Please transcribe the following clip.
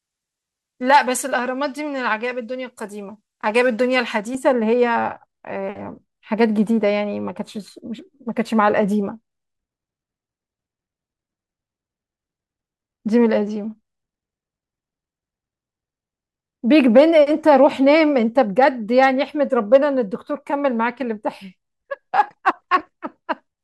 لا بس الاهرامات دي من العجائب الدنيا القديمة عجائب الدنيا الحديثة اللي هي آه، حاجات جديدة يعني ما كانتش مش- ما كانتش مع القديمة دي من القديمة بيج بن انت روح نام انت بجد يعني احمد ربنا ان الدكتور كمل معاك الامتحان